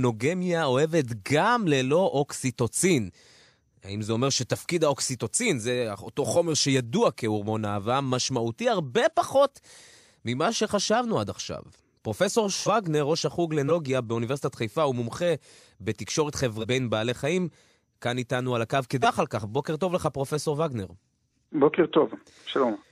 במונוגמיה אוהבת גם ללא אוקסיטוצין. האם זה אומר שתפקיד האוקסיטוצין, זה אותו חומר שידוע כהורמון אהבה, משמעותי הרבה פחות ממה שחשבנו עד עכשיו. פרופסור שלמה וגנר, ראש החוג לנוירוביולוגיה באוניברסיטת חיפה, הוא מומחה בתקשורת חברתית בין בעלי חיים, כאן איתנו על הקו כדי לשוחח על כך. בוקר טוב לך, פרופסור וגנר. בוקר טוב, שלום.